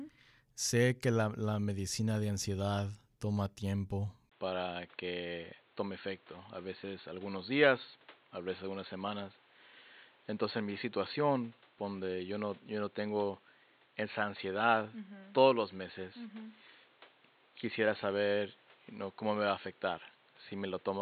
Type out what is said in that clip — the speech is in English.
Sé que la medicina de ansiedad toma tiempo para que tome efecto, a veces algunos días, a veces algunas semanas entonces, en mi situación, donde yo no, yo no tengo esa ansiedad todos los meses, quisiera saber cómo me va a afectar, si me lo tomo